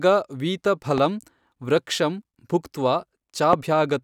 ವೀತಫಲಂ ವೃಕ್ಷಂ ಭುಕ್ತ್ವಾ ಚಾಭ್ಯಾಗತೋ